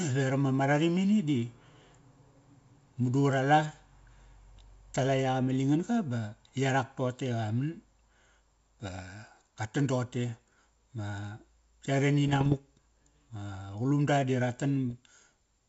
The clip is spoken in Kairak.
Veram ama rarimini di madu ra la, tala yak ama lingan ga ba yarak toqote qa man. Ba ka tan doqote. Ma yare ninamuk, ma qalumola di ra tan.